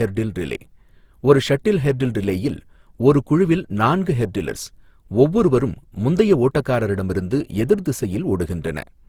Hurdle relay, ஒரு shuttle hurdle ரிலேயில், ஒரு குழுவில் நான்கு ஹெர்டிலர்ஸ் ஒவ்வொருவரும் முந்தைய ஓட்டக்காரரிடமிருந்து எதிர் திசையில் ஓடுகின்றன.